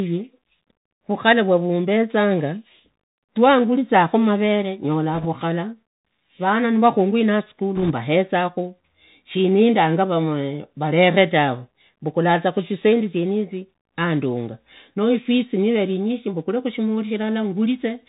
iyi vukhata vumambezanga, rwangurizakhu mavere nyola vakhola vana nivafungu isukhulu mbaezakhu varete tawe, mbukhula za khusisendi zienizi arhunga, noo ifisi niiri inyishi mbugulekhu shimoli shilala ngurize.